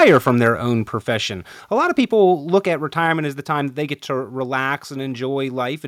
from their own profession. A lot of people look at retirement as the time that they get to relax and enjoy life